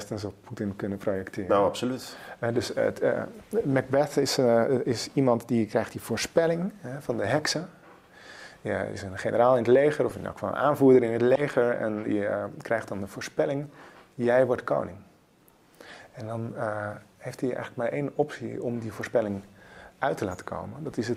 eens op Poetin kunnen projecteren. Nou, absoluut. dus Macbeth is, is iemand die krijgt die voorspelling van de heksen je is een generaal in het leger of nou, een aanvoerder in het leger en je eh, krijgt dan de voorspelling, jij wordt koning. En dan eh, heeft hij eigenlijk maar één optie om die voorspelling uit te laten komen. Dat is het